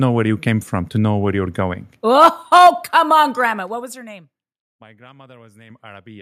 know where you came from to know where you're going." Oh, come on, Grandma! What was her name? my grandmother was named Arabia.